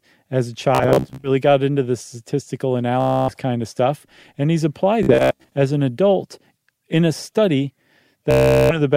as a child, really got into the statistical analysis kind of stuff. And he's applied that as an adult in a study that the